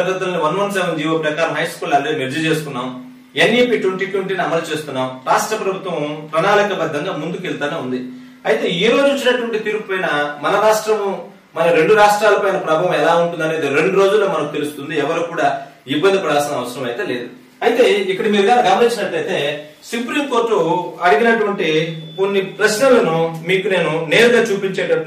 తరగతులను one one seven GO ప్రకారం high school already merge చేసుకున్నాం ఎన్ఈపి ట్వంటీ ట్వంటీని అమలు చేస్తున్నాం రాష్ట్ర ప్రభుత్వం బద్దంగా ముందుకెళ్తానే ఉంది అయితే ఈ రోజు వచ్చినటువంటి తీర్పు పైన మన రాష్ట్రము మన రెండు రాష్ట్రాల పైన ప్రభావం ఎలా ఉంటుంది అనేది రెండు రోజుల్లో మనకు తెలుస్తుంది ఎవరు కూడా ఇబ్బంది పడాల్సిన అవసరం అయితే లేదు అయితే ఇక్కడ మీరు కనుక గమనించినట్లయితే సుప్రీంకోర్టు అడిగినటువంటి కొన్ని ప్రశ్నలను మీకు నేను నేరుగా చూపించేటటువంటి